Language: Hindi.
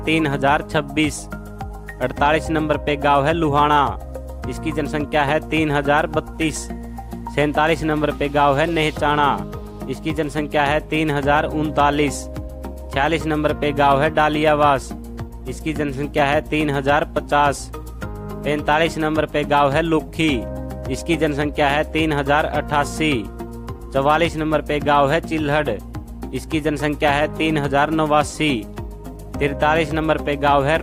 तीन हजार छब्बीस अड़तालीस नंबर पे गांव है लुहाना इसकी जनसंख्या है तीन हजार बत्तीस सैंतालीस नंबर पे गांव है नेहचाना इसकी जनसंख्या है तीन हजार उनतालीस छियालीस नंबर पे गांव है डालियावास इसकी जनसंख्या है तीन हजार पचास पैंतालीस नंबर पे गांव है लुखी इसकी जनसंख्या है तीन हजार अट्ठासी चवालीस नंबर पे गांव है चिल्हड़ इसकी जनसंख्या है तीन हजार नवासी तिरतालीस नंबर पे गांव है